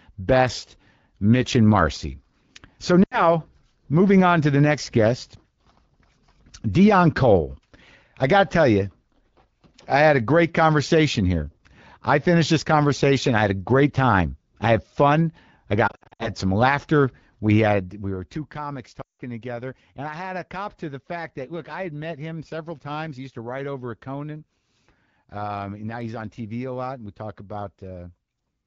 Best, Mitch and Marcy. So now, moving on to the next guest, Deon Cole. I got to tell you, I had a great conversation here. I finished this conversation. I had a great time. I had fun. I got I had some laughter. We had we were two comics talking together, and I had a cop to the fact that look, I had met him several times. He used to write over at Conan. Um, now he's on TV a lot, and we talk about uh,